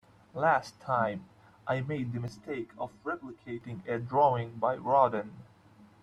Last time, I made the mistake of replicating a drawing by Rodin.